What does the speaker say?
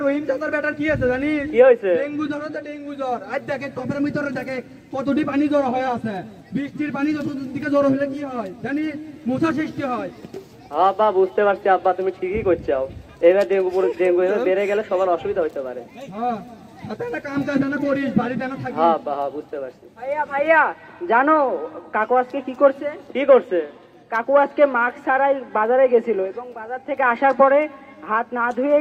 বুঝতে পারছি আব্বা তুমি ঠিকই করছো এবার ডেঙ্গু ডেঙ্গু বেড়ে গেলে সবার অসুবিধা হইতে পারে হ্যাঁ, হ্যাঁ, হ্যাঁ, জানো কাকু আজকে কি করছে কি করছে কাকু আজকে মাস্ক ছাড়াই বাজারে গেছিল এবং বাজার থেকে আসার পরে হাত না ধুয়েই